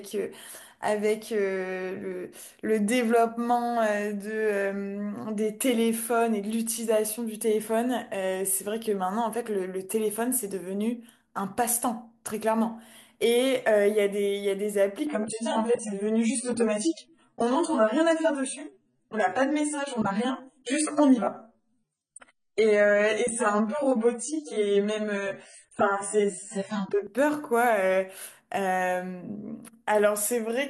euh, avec euh, le, le développement euh, de, euh, des téléphones et de l'utilisation du téléphone. Euh, c'est vrai que maintenant, en fait, le, le téléphone, c'est devenu un passe-temps, très clairement. Et euh, il y a des, il y a des applis, comme tu dis, en fait, c'est devenu juste automatique. On entre, on n'a rien à faire dessus, on n'a pas de message, on n'a rien, juste on y va. Et, euh, et c'est un peu robotique et même, euh, enfin, c'est, ça fait un peu peur, quoi. euh, euh, alors, c'est vrai